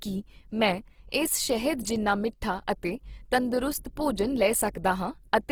ਕੀ ਮੈਂ ਇਸ ਸ਼ਹਿਦ ਜਿੰਨਾ ਮਿੱਠਾ ਅਤੇ ਤੰਦਰੁਸਤ ਭੋਜਨ ਲੈ ਸਕਦਾ ਹਾਂ ਅਤੇ